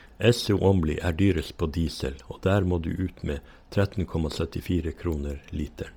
Esso Åmli er dyrest på diesel, og der må du ut med 13,74 kroner literen.